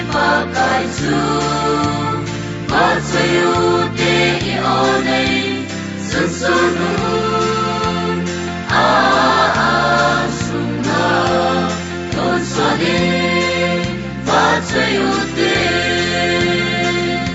Оцею ти і оней, син